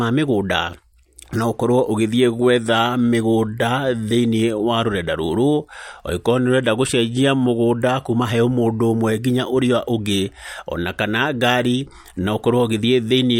ma mũgũnda no ũkorwo ũgĩthiĩ gwetha mĩgũnda thĩinĩ wa rũrenda rũrũ, angĩkorwo nĩ ũrenda gũcenjia mũgũnda kuma he mũndũ ũmwe nginya harĩ mũndũ ũrĩa ũngĩ ona kana ngari no ũkorwo ũgĩthiĩ thĩiniĩ